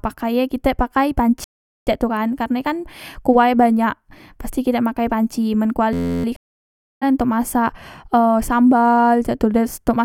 maka e kitek makai panci cak tu kan karne kan kuahe banyak pasti kitek makai panci men kuali ontok masak e sambal cak tu dan se ontok